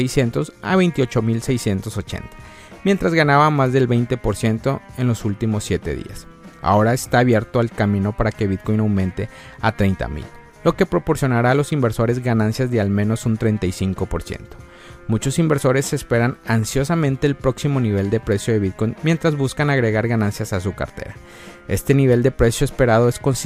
a 28.680, mientras ganaba más del 20% en los últimos 7 días. Ahora está abierto al camino para que Bitcoin aumente a 30.000 lo que proporcionará a los inversores ganancias de al menos un 35%. Muchos inversores esperan ansiosamente el próximo nivel de precio de Bitcoin mientras buscan agregar ganancias a su cartera. Este nivel de precio esperado es